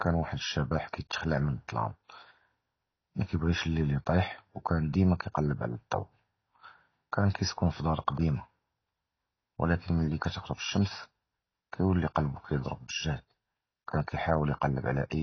קַאנ וַחַד הַשַּבַּח קִיְתְחַלַע מַלְזְזָל, מַקִיְבְגִּיש הַלַיְל יִטִיח וְקַאנ דִימָא קַא יִקַלְבּ עַל הַדַּוּ, קַאנ קִיְסְכֵּן פִדַאר קְדִימָה וּלַקִין מִנִין תְּעַרְבּ הַשַּמְשׁ קִיְווּלִי קַלְבּוּ קִיְדְרַב בַּלְגְּהְד, קַאנ קִיְחַאוּל יִקַלְבּ עַל אִי